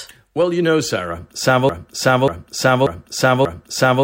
Well, you know, Sarah, Savills